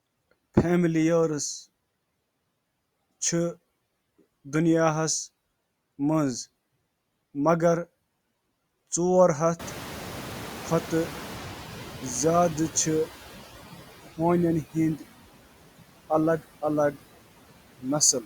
تقریباً ژور ہتھ پنژاہ, تسلیم شُدٕ ہونٮ۪ن ہٕنٛدۍ نسلہٕ، مگر صحیح تعدادُک تعین کرُن چھُ مشکل۔